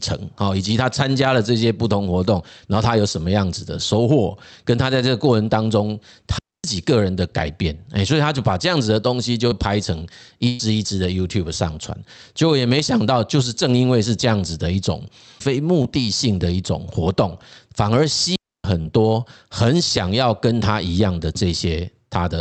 程，好，以及他参加了这些不同活动，然后他有什么样子的收获，跟他在这个过程当中他己个人的改变，哎，所以他就把这样子的东西就拍成一支一支的 YouTube 上传，就也没想到，就是正因为是这样子的一种非目的性的一种活动，反而吸很多很想要跟他一样的这些。他